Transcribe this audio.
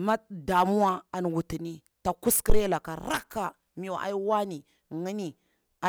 Mi damuwa an watini ta kuskure laka rakka miwa ai wanne ngini